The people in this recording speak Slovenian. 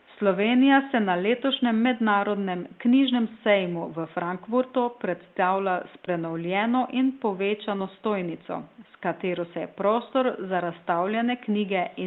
Slovenija se na letošnjem mednarodnem knjižnem sejmu v Frankfurtu predstavlja s prenovljeno in povečano stojnico, s katero se je prostor za razstavljene knjige in